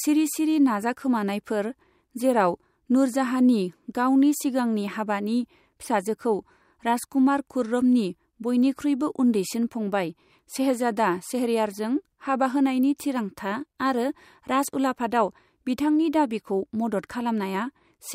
सिरि सिरि नाजाखोमानायफोर, जेराव नूरजहानि गावनि सिगांनि हाबानि फिसाजोखौ राजकुमार खुर्रमनि बयनिख्रुयबो उन्दैसिन फंबाय शहजादा शहरयारजों हाबा होनायनि थिरांथा आरो राजउलाफादाव बिथांनि दाबिखौ मदद खालामनाया